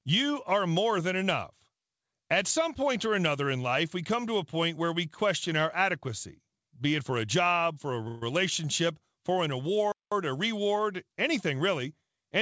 You are more than enough. At some point or another in life, we come to a point where we question our adequacy, be it for a job, for a relationship, for an award, a reward, anything really, and